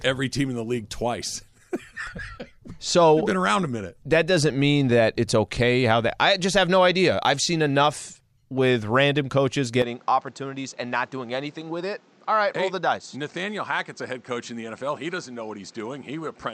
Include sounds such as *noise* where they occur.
every team in the league twice. *laughs* so I've been around a minute. That doesn't mean that it's okay how that. I just have no idea. I've seen enough with random coaches getting opportunities and not doing anything with it. All right, hey, roll the dice. Nathaniel Hackett's a head coach in the NFL. He doesn't know what he's doing. He apprenticed